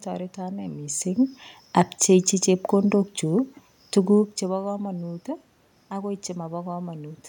kotoreto ane mising apchechi chepkondokchu tuguk chepo komonut, akoi chemopo komonut